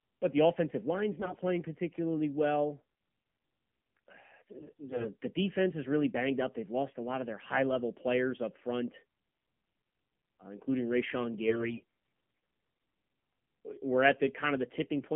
but the offensive line's not playing particularly well. The, the, defense is really banged up. They've lost a lot of their high level players up front, uh, including Rashan Gary we're at the kind of the tipping point